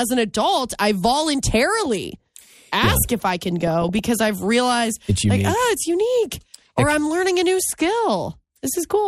as an adult, I voluntarily ask yeah. if I can go because I've realized, it's like, oh, it's unique or I'm learning a new skill. This is cool.